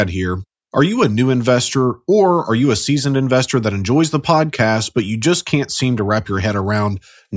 here. Are you a new investor or are you a seasoned investor that enjoys the podcast, but you just can't seem to wrap your head around